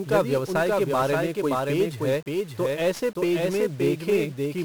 यदि उनका व्यवसाय के बारे में कोई पेज है, तो ऐसे पेज में देखें